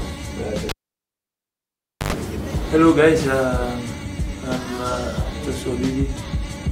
Hello guys, uh, I'm uh, Joshua Vici